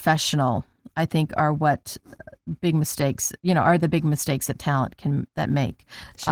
unprofessional I think are what uh, big mistakes, you know, are the big mistakes that talent can that make. Sure.